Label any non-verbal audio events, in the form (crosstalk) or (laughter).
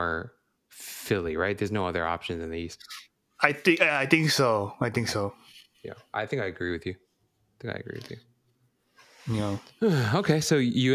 or Philly, right? There's no other options in the East. I think I think so. I think so. Yeah, I think I agree with you. I think I agree with you. Yeah. (sighs) okay, so you